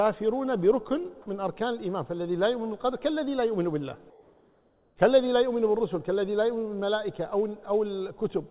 كافرون بركن من أركان الإيمان فالذي لا يؤمن بالقدر كالذي لا يؤمن بالله كالذي لا يؤمن بالرسل كالذي لا يؤمن بالملائكة أو أو الكتب